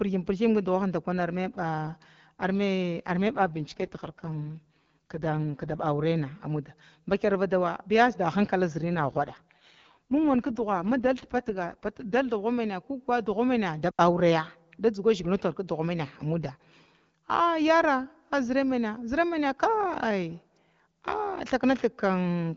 Pirgim pirgi dughahina agha ba bincike tihir kida ba aurena, bakar badawa addeba hinkala zərina guda mingwana kidugha madal dipatga dal dugha mina dugha mina da ba auriya da dja zəgila nurda tihir kidugha mina aayara zəra mina aazəra mina aathaknathg kinn